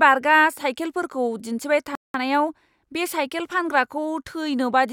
बारगा साइकेलफोरखौ दिन्थिबाय थानायाव बे साइकेल फानग्राखौ थैनो बायदि